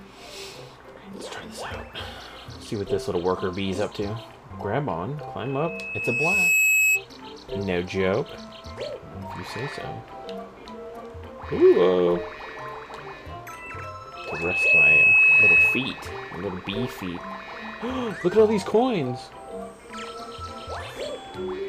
Let's try this out. see what this little worker bee's up to. Grab on, climb up. It's a blast. No joke. If you say so. Ooh! Uh, to rest my uh, little feet, my little bee feet. Look at all these coins!